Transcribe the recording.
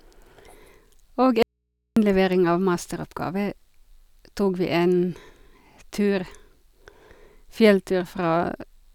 Og innlevering av masteroppgave, tok vi en tur fjelltur fra